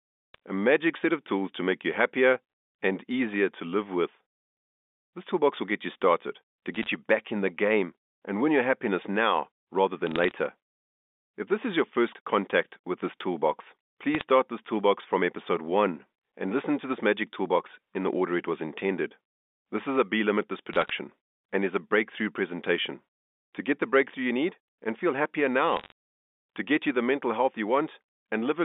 a magic set of tools to make you happier and easier to live with. This toolbox will get you started, to get you back in the game and win your happiness now rather than later. If this is your first contact with this toolbox, please start this toolbox from episode 1 and listen to this magic toolbox in the order it was intended. This is a Be Limitless production and is a breakthrough presentation to get the breakthrough you need and feel happier now, to get you the mental health you want and live a